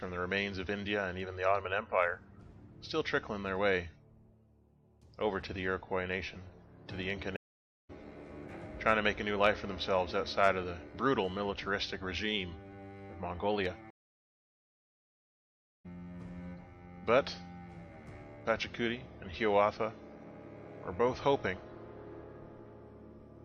from the remains of India and even the Ottoman Empire still trickling their way over to the Iroquois nation, to the Inca trying to make a new life for themselves outside of the brutal militaristic regime of Mongolia. But Pachacuti and Hiawatha were both hoping